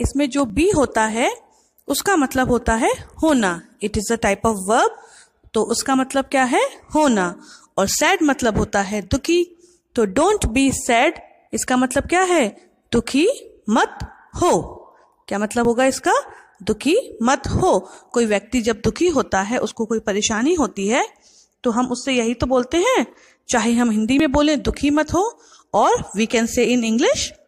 इसमें जो बी होता है उसका मतलब होता है होना it is a type of verb तो उसका मतलब क्या है होना और सैड मतलब होता है दुखी तो डोंट बी सैड इसका मतलब क्या है दुखी मत हो क्या मतलब होगा इसका दुखी मत हो कोई व्यक्ति जब दुखी होता है उसको कोई परेशानी होती है तो हम उससे यही तो बोलते हैं चाहे हम हिंदी में बोलें दुखी मत हो और we can say in English